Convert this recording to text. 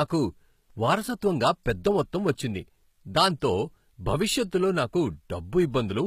నాకు వారసత్వంగా పెద్ద మొత్తం వచ్చింది, దాంతో భవిష్యత్తులో నాకు డబ్బు ఇబ్బందులు